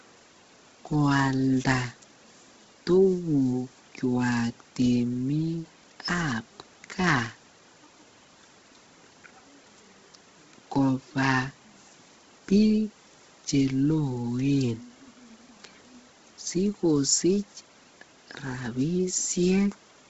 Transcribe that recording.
koalda tukukwak temikab kaa kobaa biik cheloen sikosich rabishek